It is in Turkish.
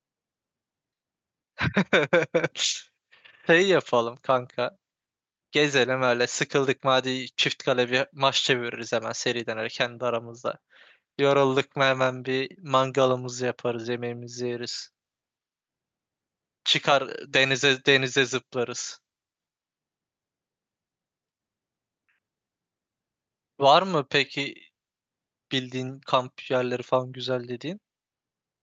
Şey yapalım kanka. Gezelim öyle. Sıkıldık mı hadi çift kale bir maç çeviririz hemen seriden öyle kendi aramızda. Yorulduk mu hemen bir mangalımızı yaparız, yemeğimizi yeriz. Çıkar denize denize zıplarız. Var mı peki bildiğin kamp yerleri falan güzel dediğin?